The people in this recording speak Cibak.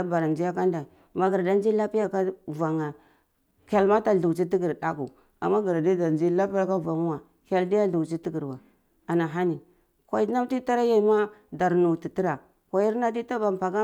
bara nzi aka deh gar da si lafiya ka ndufenya hyel mja ada thutsi thakar daku ama gara diya nzi da ku aka thufarnewa hyel adiya thutsitiga-we anahani nkwai nam tiyi tera yai ma ndar nutu tira nkwair na ta taba mpa aka